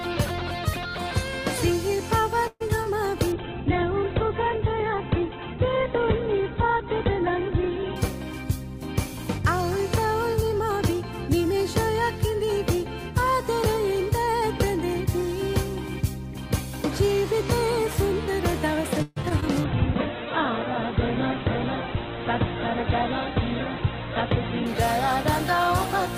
zatzar gara dira Zatekin gara da hobatzitik